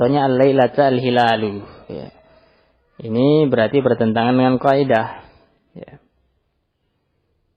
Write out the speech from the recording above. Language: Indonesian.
Contohnya al-lailata al-hilalu. Ya. Ini berarti bertentangan dengan kaidah. Ya.